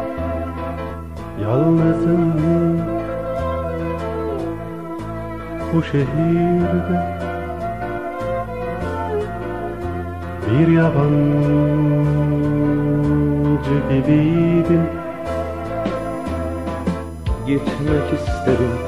yalnızım Bu şehirde bir yabancı gibiydim gitmek isterim